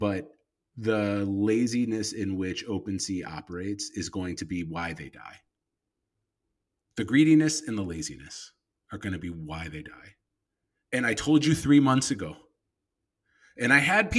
but the laziness in which OpenSea operates is going to be why they die. The greediness and the laziness are going to be why they die. And I told you three months ago and I had